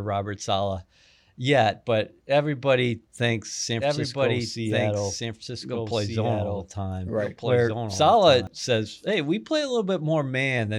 Robert Saleh yet, but everybody thinks San Francisco, Seattle, gonna play zone all the time. Right. Where Saleh says, "Hey, we play a little bit more man than